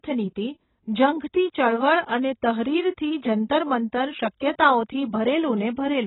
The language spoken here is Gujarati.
અર્થનીતિ, ઝંખતી ચળવળ અને તહરીરથી જંતરમંતર શક્યતાઓથી ભરેલું ને ભરેલું.